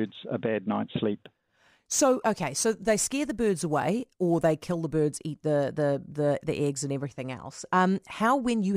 a bad night's sleep. So okay, so they scare the birds away, or they kill the birds, eat the the the, the eggs and everything else. Um, how when you